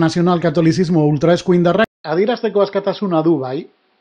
nazional-katolizismo ultraeskuindarrak adierazteko askatasuna du, bai.